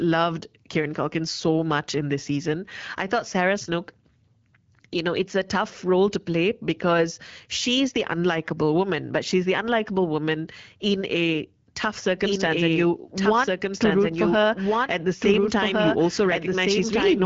loved Kieran Culkin so much in this season. I thought Sarah Snook you know, it's a tough role to play because she's the unlikable woman, but she's the unlikable woman in a tough circumstance, and you want to root for her. At the same time, you also recognize she's really no